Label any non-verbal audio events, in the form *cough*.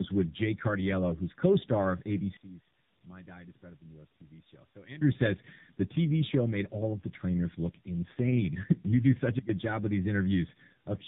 was with Jay Cardiello, who's co star of ABC's My Diet is Better Than Yours TV show. So Andrew says the TV show made all of the trainers look insane. *laughs* you do such a good job with these interviews of